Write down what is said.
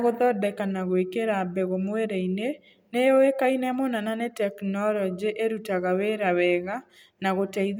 gũthondeka na gwĩkĩra mbegũ mwĩrĩ-inĩ nĩ yũĩkaine mũno na nĩ tekinoronjĩ ĩrutaga wĩra wega wa